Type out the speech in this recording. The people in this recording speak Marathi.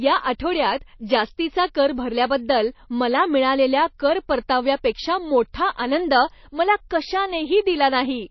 या आठवड्यात जास्तीचा कर भरल्याबद्दल मला मिळालेल्या कर परताव्यापेक्षा मोठा आनंद मला कशानेही दिला नाही.